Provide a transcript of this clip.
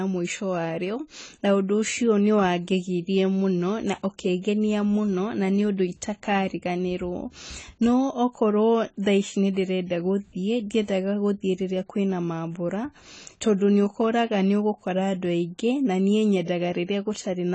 mũico warĩo, na ũndũ ũcio nĩwangegirie mũno, na ũkĩngenia mũno, na nĩũndũ itakariganĩrwo, no okorwo thaici nĩndĩrenda gũthiĩ, ndiendaga gũthiĩ rĩrĩa kwĩna mambũra, tondũ nĩũkoraga nĩũgũkora andũ aingĩ, na nĩĩ nyendaga rĩrĩa gũtarĩ